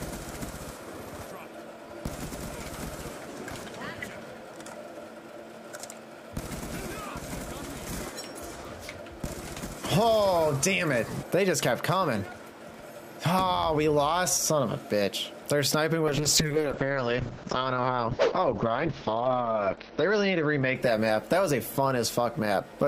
Oh, damn it. They just kept coming. Oh, we lost? Son of a bitch. Their sniping was just too good, apparently. I don't know how. Oh, grind? Fuck. They really need to remake that map. That was a fun as fuck map. But